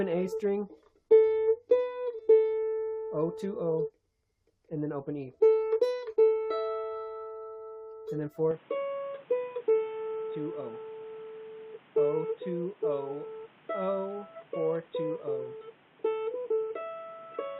A string. O to O. And then open E. And then four. Two O. O two O. O four two O.